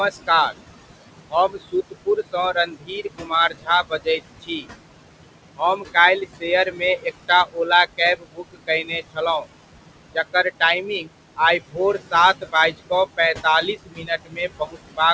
नमस्कार, हम सुतपुरसँ रणधीर कुमार झा बजैत छी। हम काल्हि शेयरमे एकटा ओला कैब बुक कयने छलहुँ जकर टाइमिङ्ग आइ भोर सात बाजि कऽ पैंतालिस मिनटमे पहुँचबाक